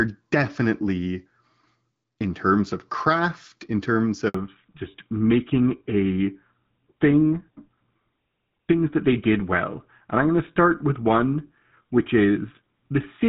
are definitely in terms of craft, in terms of just making a thing, things that they did well. And I'm going to start with one, which is the city